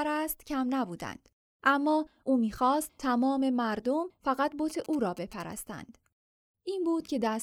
کم نبودند. اما او میخواست تمام مردم فقط بوت او را بپرستند. این بود که